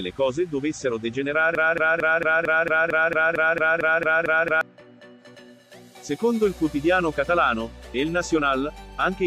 le cose dovessero degenerare Secondo il quotidiano catalano, El Nacional, anche